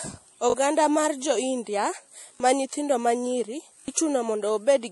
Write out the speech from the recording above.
Oganda mar jo india ma nyithindo ma nyiri ichuno mondo obed